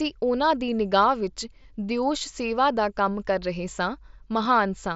ਉਹਨਾਂ ਦੀ ਨਿਗਾਹ ਵਿਚ ਦਿਓਸ਼-ਸੇਵਾ ਦਾ ਕੰਮ ਕਰ ਰਹੇ ਸਾਂ, ਮਹਾਨ ਸਾਂ.